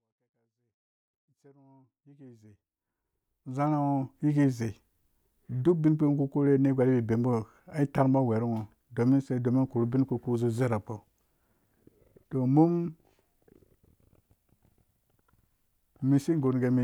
awu kikazai itser ngh yiki ʒei, duk ubin kuõ ngho ku korhywe a netigwar i rhere i tarmbo uweh ru ngho. domun ngho korhu ubin kpubi ku we zezerakpo. to mun isi gor umum gee mum